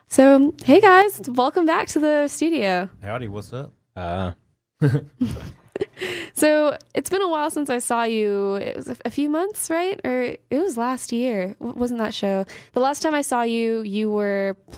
So hey guys, welcome back to the studio. Howdy, what's up? Uh. so it's been a while since I saw you. It was a few months, right? Or it was last year. Wasn't that show? The last time I saw you, you were